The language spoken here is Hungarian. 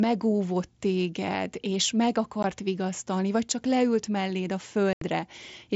megóvott téged, és meg akart vigasztalni, vagy csak leült melléd a földre, és